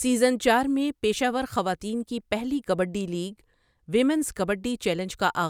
season چار میں پیشہ ور خواتین کی پہلی kabaddi league, women's kabaddi challenge کا